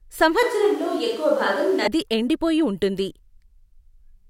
సంవత్సరంలో ఎక్కువ భాగం నది ఎండిపోయి ఉంటుంది.